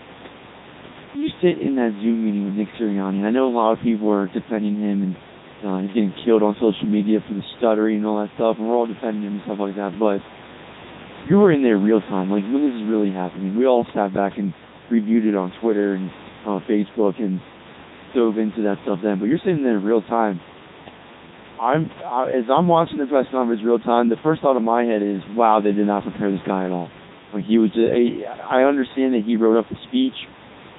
You sit in that Zoom meeting with Nick Sirianni, and I know a lot of people are defending him, and uh, he's getting killed on social media for the stuttering and all that stuff, and we're all defending him and stuff like that. But you were in there real time, like when this is really happening. We all sat back and reviewed it on Twitter and uh, Facebook and dove into that stuff then. But you're sitting there real time, I'm I, as I'm watching the press conference real time. The first thought in my head is, "Wow, they did not prepare this guy at all." Like he was just. I understand that he wrote up a speech.